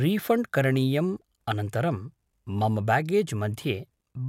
refund करणीयम् अनन्तरं मम ब्याग्गेज् मध्ये